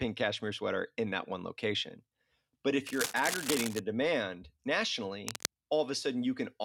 pink cashmere sweater in that one location. But if you're aggregating the demand nationally, all of a sudden you can